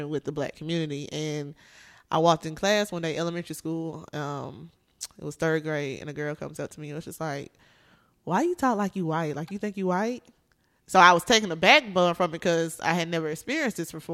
and with the black community. And I walked in class one day, elementary school. Um, it was third grade, and a girl comes up to me and was just like, "Why you talk like you white? Like you think you white?" So I was taken aback bun from it because I had never experienced this before.